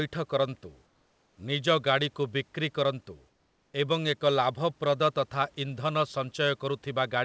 ପଇଠ କରନ୍ତୁ, ନିଜ ଗାଡ଼ିକୁ ବିକ୍ରି କରନ୍ତୁ ଏବଂ ଏକ ଲାଭପ୍ରଦ ତଥା ଇନ୍ଧନ ସଞ୍ଚୟ କରୁଥିବା ଗାଡ଼ି